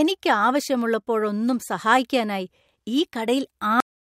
എനിക്ക് ആവശ്യമുള്ളപ്പോഴൊന്നും സഹായിക്കാനായി ഈ കടയിൽ